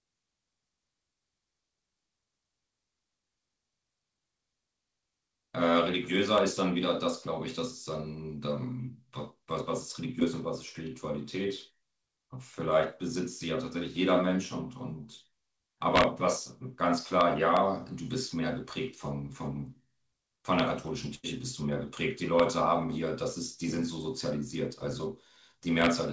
Äh, religiöser ist dann wieder das, glaube ich, das ist dann, dann was, was ist religiös und was ist Spiritualität. Vielleicht besitzt sie ja tatsächlich jeder Mensch und, und aber was ganz klar, ja, du bist mehr geprägt vom, vom von der katholischen Kirche bist du mehr geprägt. Die Leute haben hier, das ist, die sind so sozialisiert. Also die Mehrzahl